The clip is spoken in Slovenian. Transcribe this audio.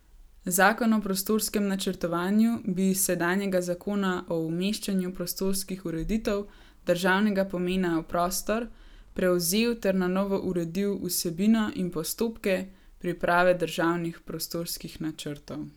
Zakon o prostorskem načrtovanju bi iz sedanjega zakona o umeščanju prostorskih ureditev državnega pomena v prostor prevzel ter na novo uredil vsebino in postopke priprave državnih prostorskih načrtov.